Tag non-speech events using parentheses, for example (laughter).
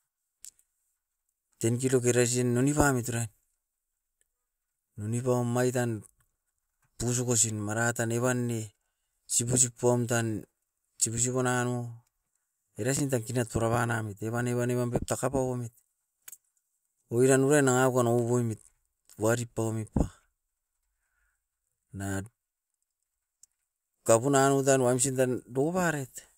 ten kilok eresin ounipamit erae. (noise) Nonipaum omait tan tugusukusin maratan evan ne sipusipoam tan, sibusigo nano erasin tan kinat toraua namit. Evan, evan, evan pep taka pauamit, oiran wan nangakon okoimit. Wari paumipa na kapuanou tan wamsin tan dukuparaiet.